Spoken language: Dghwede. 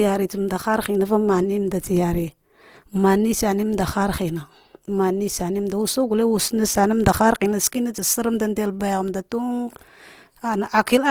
yaritsanda har hina va maremand natsa yare manesane manda harhina man nsarie manda har tina samudel bal ghmand tu ala akel